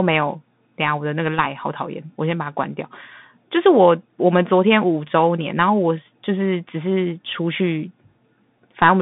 没有。等下我的那个赖好讨厌，我先把它关掉。就是我我们昨天五周年，然后我就是只是出去，反正我